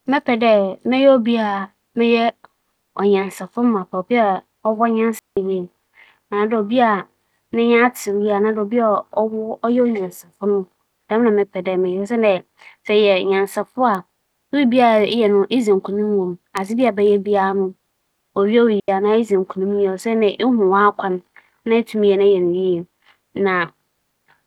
Mebɛpɛ dɛ mebɛyɛ obi a m'adwen mu da hͻ papaapa kyɛn dɛ mebɛyɛ obi a nkorͻfo nyim me. Siantsir nye dɛ sɛ w'adwen mu da hͻ a, ͻboa w'abrabͻ na dɛ nkorͻfo pii nyim wo no dze, ͻdze ͻhaw pii na ͻdze berɛ wo. Nkorͻfo pii hwehewɛ hͻn a wonyim hͻn, hͻn asɛm mu etsie na ber biara wͻrohwehwɛ dɛ wobenya wo ho asɛm aka mbom ehyɛ wo beebi na w'adwen mu da hͻ a, nna erobͻ